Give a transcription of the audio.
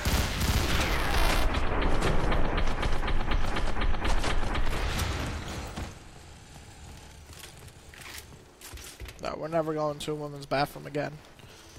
No, we're never going to a women's bathroom again.